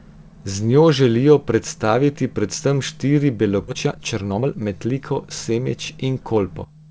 Z njo želijo predstaviti predvsem štiri belokranjska območja, Črnomelj, Metliko, Semič in Kolpo.